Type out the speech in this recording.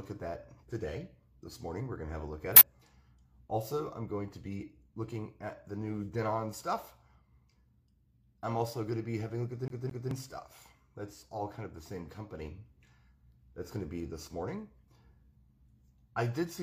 look at that today. This morning, we're going to have a look Also, I'm going to be looking at the new Denon stuff. I'm also going to be having a look at the stuff. That's all kind of the same company. That's going to be this morning. I did see